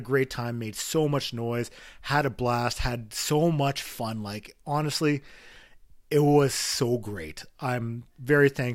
great time, made so much noise, had a blast, had so much fun. Like honestly, it was so great. I'm very thankful